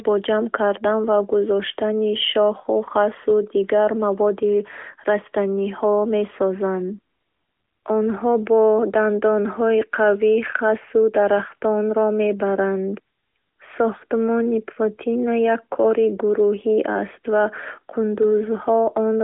бо ҷамъ кардан ва гузоштани шоху хасу дигар маводи растаниҳо месозанд. Онҳо бо дандонҳои қавӣ хасу дарахтонро мебаранд. Сохтмони плотина як кори гурӯҳӣ аст, ва қундузҳо онро